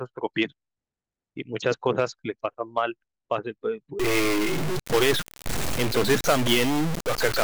tropiezos y muchas cosas que le pasan mal pase- pues, eh, por eso. Entonces también lo que